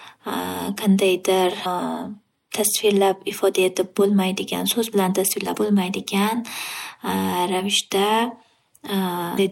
qandaydir tasfirlab ifoda etib bo'lmaydigan, so'z bilan tasvirlab bo’lmaydigan ravishda qandaydir